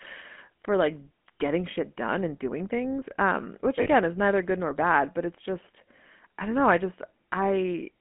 for like getting shit done and doing things, um, which again is neither good nor bad, but it's just, I don't know. I just, I,